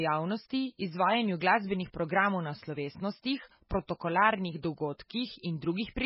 dejavnosti, izvajanju glasbenih programov na slovesnostih, protokolarnih dogodkih in drugih